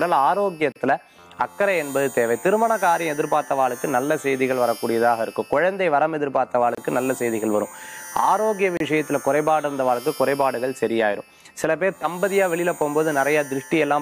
உடல் ஆரோக்கியத்தில் அக்கறை என்பது தேவை திருமண காரியம் எதிர்பார்த்தவாளுக்கு நல்ல செய்திகள் வரக்கூடியதாக இருக்கும் குழந்தை வரம் எதிர்பார்த்தவாளுக்கு நல்ல செய்திகள் வரும் ஆரோக்கிய விஷயத்தில் குறைபாடு இருந்தவர்களுக்கு குறைபாடுகள் சரியாயிடும் சில பேர் தம்பதியாக வெளியில் போகும்போது நிறைய திருஷ்டியெல்லாம்